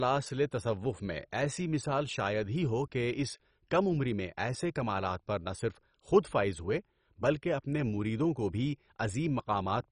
سلاسلِ تصوف میں ایسی مثال شاید ہی ہو کہ اس کم عمری میں ایسے کمالات پر نہ صرف خود فائز ہوئے بلکہ اپنے مریدوں کو بھی عظیم مقامات